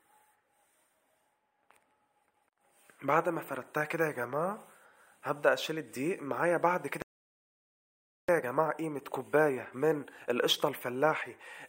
بعد ما فردتها كده يا جماعة هبدأ أشيل الدقيق معايا بعد كده يا جماعة قيمة كوباية من القشطة الفلاحي